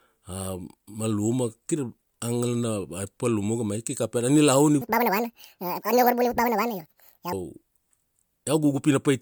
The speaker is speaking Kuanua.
a mal uma. Kir a ngala papalum uga ma ikika pede. A nilaun i vut ba vanavana. A niongor bula i vut ba vanavana io, iau gugu pi na paitia